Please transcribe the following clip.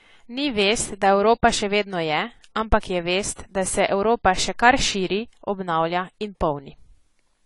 Ni vest, da Evropa še vedno je, ampak je vest, da se Evropa še kar širi, obnavlja in polni.